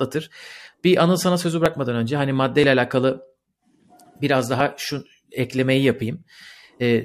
atlatır. Bir anı sana sözü bırakmadan önce hani maddeyle alakalı biraz daha şu eklemeyi yapayım. E,